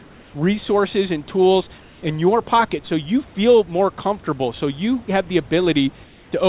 resources and tools in your pocket so you feel more comfortable, so you have the ability to